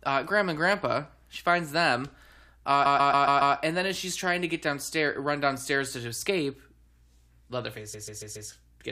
Uh, Grandma and Grandpa. She finds them. Uh, and then as she's trying to get downstairs, run downstairs to escape, Leatherface gets